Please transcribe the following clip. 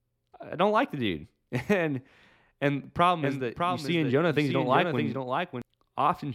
I don't like the dude. And and problem is that you see in Jonah things you don't like when oftentimes